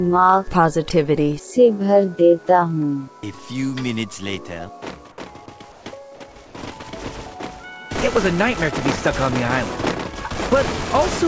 दिमाग पॉजिटिविटी से भर देता few minutes later. It was a nightmare to be stuck on the island, but also